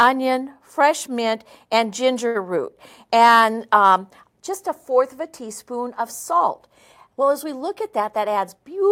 onion, fresh mint, and ginger root, and um, just a fourth of a teaspoon of salt. Well, as we look at that, that adds